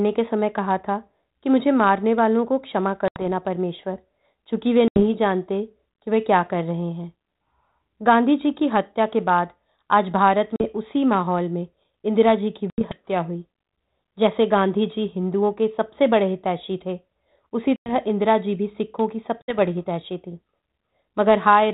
के समय कहा था कि मुझे मारने वालों को क्षमा कर देना परमेश्वर चूँकि वे नहीं जानते कि वे क्या कर रहे हैं गांधी जी की हत्या के बाद आज भारत उसी माहौल में इंदिरा जी की भी हत्या हुई जैसे गांधी जी हिंदुओं के सबसे बड़े हितैषी थे उसी तरह इंदिरा जी भी सिखों की सबसे बड़ी हितैषी थी मगर हाय